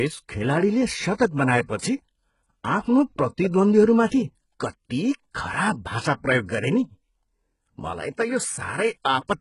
त्यस खेलाडीले शतक बनाएपछि आफ्नो प्रतिद्वन्दीहरूमाथि कति खराब भाषा प्रयोग गरे नि? मलाई त यो साह्रै